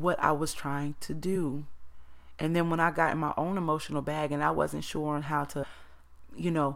what I was trying to do. And then when I got in my own emotional bag and I wasn't sure on how to, you know,